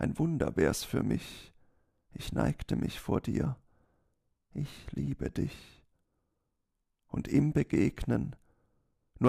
ein Wunder wär's für mich, ich neigte mich vor dir, ich liebe dich. Und im Begegnen, nur